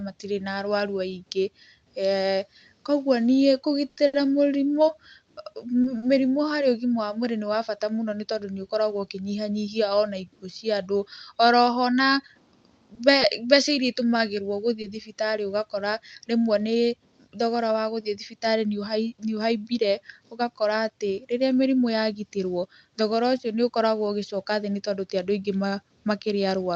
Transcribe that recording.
matirĩ na arwaru aingĩ. Kogwo niĩ kũgitĩra mũrimũ, mĩrimũ harĩ ũgima wa mwĩrĩ nĩwabata mũno nĩtondũ nĩũkoragwo ũkĩnyihanyihia ona ikuũ cia andũ, oroho na mbe, mbeca iria itũmagĩrwo gũthiĩ thibitarĩ ũgakora rĩmwe nĩ, thogora wagũthiĩ thibitarĩ nĩũhai, nĩũhaimbire, ũgakora atĩ rĩrĩa mĩrimũ yagitĩrwo thogorocio nĩũkoragwo ũgĩcoka thĩ nĩtondũ tiandũ aingĩ ma, makĩrĩ arwaru.